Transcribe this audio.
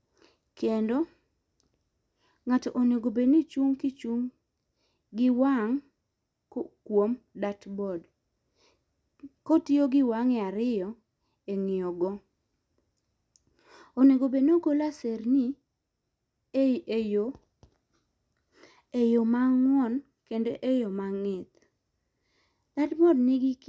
kendo ng'ato onego bed ki ichung gi wang' kuom dirtboard ko otiyo gi wange ariyo e ngiyo go. onego bed ni ogolo aserni e yo e yo mang'won kendo e yo ma ng'ith. Dirtboard